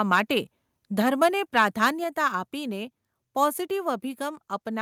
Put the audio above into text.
માટે, ધર્મને પ્રાધાન્યતા આપીને, પોઝિટીવ અભિગમ